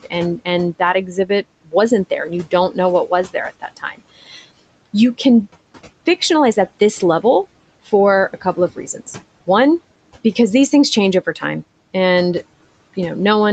and and that exhibit wasn't there and you don't know what was there at that time you can fictionalize at this level for a couple of reasons one because these things change over time and you know no one